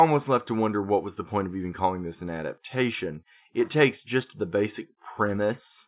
almost left to wonder what was the point of even calling this an adaptation. It takes just the basic premise